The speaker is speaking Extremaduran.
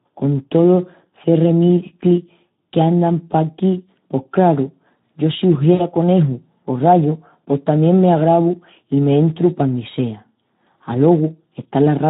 assín hiziendu memoria. pos el pulpu, la melusa, los cangrejus, las estrellas de mari, los cavallinus essus, los pingüinus que tamién s'entran... La verdá